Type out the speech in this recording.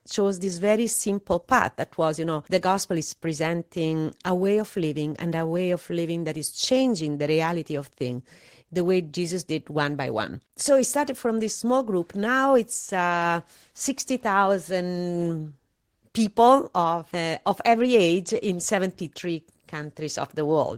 chose this very simple path that was, you know, the gospel is presenting a way of living and a way of living that is changing the reality of things the way Jesus did one by one. So he started from this small group. Now it's uh, 60,000 people of, uh, of every age in 73 countries of the world.